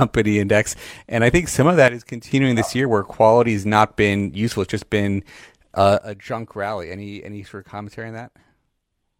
company index. And I think some of that is continuing this year where quality has not been useful. It's just been a junk rally. Any any sort of commentary on that?